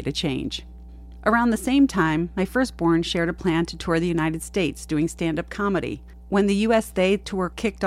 a change. Around the same time, my firstborn shared a plan to tour the United States doing stand up comedy. When the US They tour kicked